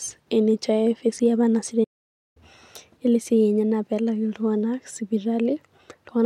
NHIF te siai apa nayasita Ore esiai enye naa pee elaaki iltung`anak sipitali ltung`anak